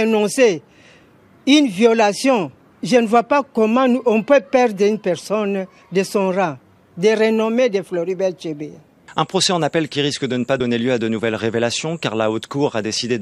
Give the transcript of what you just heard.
dénoncer une violation je ne vois pas comment on peut perdre une personne de son rang, des renommée de Floribel Chebe. Un procès en appel qui risque de ne pas donner lieu à de nouvelles révélations car la Haute Cour a décidé